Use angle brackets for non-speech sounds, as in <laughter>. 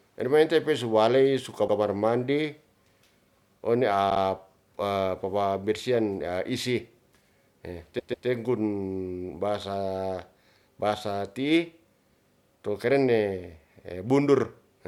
ene mente pe suwalei su kamar mandi one <hesitation> paba bersian <hesitation> isi, tengkun bahasa, bahasa ti'i to kerene <hesitation> bundur